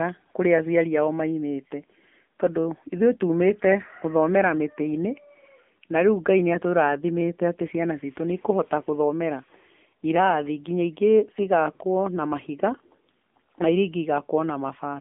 kũrĩa acoiari ao maumĩte. Tondũ ithuĩ tumĩte gũthomera mĩtĩ-inĩ na rĩu Ngai nĩ atũrathimĩte atĩ ciana citũ nĩ ikũhota gũthomera irathi nginya ingĩ cigakwo na mahiga na iria ingĩ cigakwo na mabati.